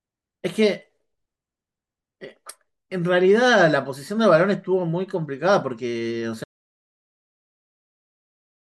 es que eh, en realidad la posición de balón estuvo muy complicada porque, o sea,